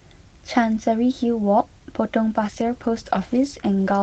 Chancery Hill Walk Potong Pasir Post Office and Gul